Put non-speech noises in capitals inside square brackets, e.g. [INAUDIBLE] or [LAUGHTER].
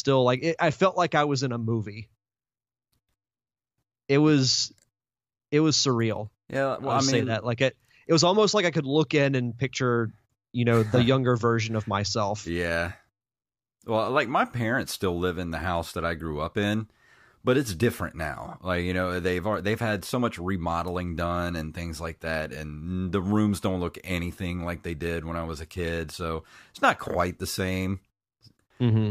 still like it, I felt like I was in a movie. It was it was surreal. Yeah, well, I, I mean, say that like it it was almost like I could look in and picture, you know, the [LAUGHS] younger version of myself. Yeah. Well, like my parents still live in the house that I grew up in but it's different now. Like you know, they've they've had so much remodeling done and things like that, and the rooms don't look anything like they did when I was a kid. So it's not quite the same. Mm-hmm.